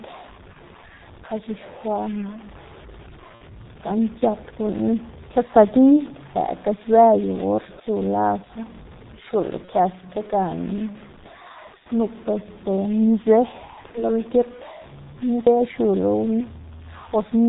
xka xc̲h̲ixkwaꞌná gana giat guꞌn kesadiy lëꞌkga zë yu or xiu lasu, xiula kesga gana snup este nzë lo lgit, nzë xiu lo gunu o su nu